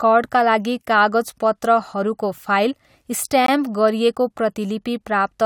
रेकर्डका लागि कागजपत्रहरूको file stamp गरिएको प्रतिलिपि प्राप्त